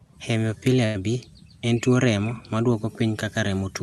Hemophilia B en tuo remo maduoko piny kaka remo